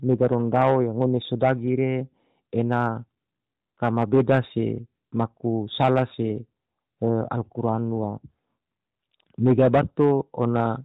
mega rongdao yang ngone so dagi re ena kama beda se maku sala se e al quran ua mega bato ona